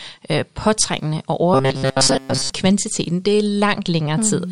øh, påtrængende og overvældende, og så er det også kvantiteten, det er langt længere mm. tid.